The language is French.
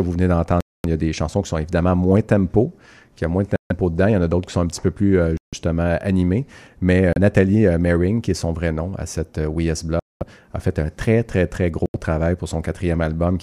vous venez d'entendre. Il y a des chansons qui sont évidemment moins tempo, qui a moins de tempo dedans. Il y en a d'autres qui sont un petit peu plus euh, justement animées Mais Nathalie qui est son vrai nom à cette We Blood, a fait un très, très, très gros travail pour son quatrième album qui